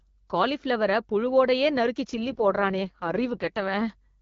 காலிபிளவரை புழுவோடயே நறுக்கு சில்லி போடறானே, அறிவு கெட்டவன்.